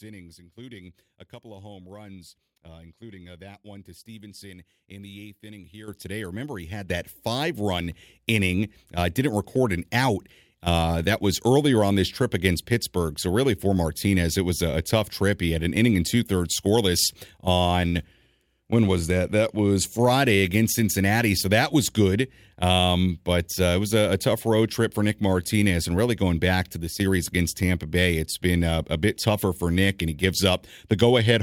innings, including a couple of home runs, uh, including uh, that one to Stephenson in the eighth inning here today. Remember, he had that five run inning. Uh, didn't record an out. Uh, that was earlier on this trip against Pittsburgh. So, really, for Martinez, it was a, a tough trip. He had an inning and two thirds scoreless on when was that? That was Friday against Cincinnati, so that was good. Um, but uh, it was a, a, tough road trip for Nick Martinez, and really going back to the series against Tampa Bay, it's been uh, a bit tougher for Nick, and he gives up the go-ahead